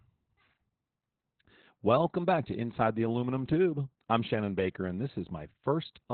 Welcome back to Inside the Aluminum Tube. I'm Shannon Baker, and this is my first